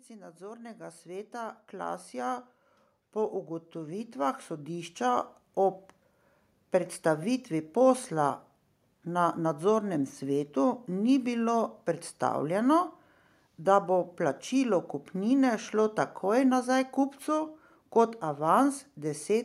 nadzornega sveta Klasja po ugotovitvah sodišča ob predstavitvi posla na nadzornem svetu ni bilo predstavljeno, da bo plačilo kupnine šlo takoj nazaj kupcu kot avans